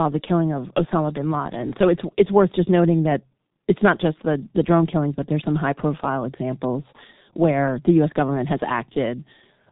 the killing of osama bin laden so it's it's worth just noting that it's not just the the drone killings but there's some high profile examples where the us government has acted